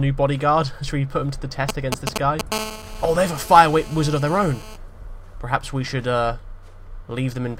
new bodyguard? Should we put him to the test against this guy? Oh, they have a fire wizard of their own. Perhaps we should uh, leave them in